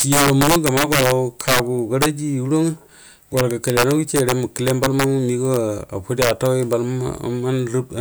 ya guaro muə ngwə gəma gallu kaguə garaji gu gəoro ngwə gotgo kəle naw ngwə, ngwa gace makale mbal mamu məagaw a fude atton, rə mba man nəm